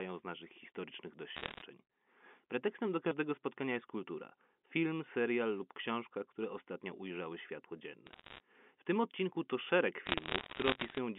z naszych historycznych doświadczeń. Pretekstem do każdego spotkania jest kultura film, serial lub książka, które ostatnio ujrzały światło dzienne. W tym odcinku to szereg filmów, które opisują